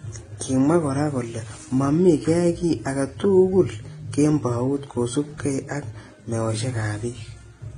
Kimwa kora kole mamii keyai ki age tugul kembout kosubkei ak.meoshek.ab bik.